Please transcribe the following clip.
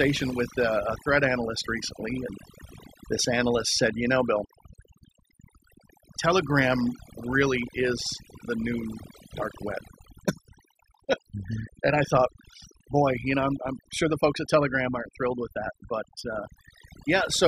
with a, a threat analyst recently. And this analyst said, you know, Bill, Telegram really is the new dark web. mm-hmm. And I thought, boy, you know, I'm, I'm sure the folks at Telegram aren't thrilled with that, but uh, yeah, so